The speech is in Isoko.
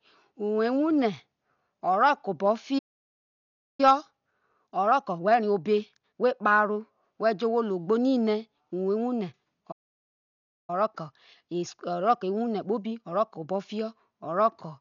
uwo ewu oro ko obofio oro ko we ri obe we kparo we jo owho logbo ni ne uwo ewunre oro ko obo fiho oro ko